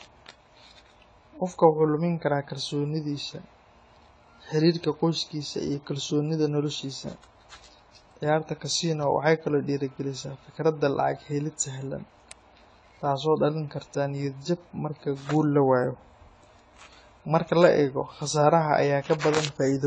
Qofka wuxuu lumin karaa kalsoonidiisa, xiriirka qoyskiisa, iyo xasiloonida noloshiisa. Ciyaarta kasino waxay kaloo dhiirrigelisaa fikradda lacag helid sahlan, taasoo dhalin karta niyad jab marka guul la waayo. Marka la eego, khasaaraha ayaa ka badan